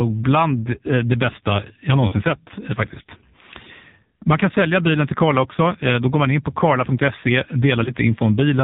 nog bland eh, det bästa jag någonsin sett faktiskt. Man kan sälja bilen till Karla också. Då går man in på karla.se, delar lite info om bilen,